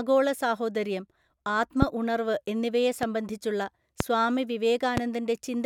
ആഗോളസഹോദര്യം, ആത്മഉണർവ്വ്എന്നിവയെ സംബന്ധിച്ചുള്ള സ്വാമി വിവേകാനന്ദന്റെ